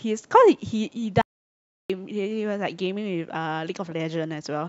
his cause he he does game he he was like gaming with uh League of Legend as well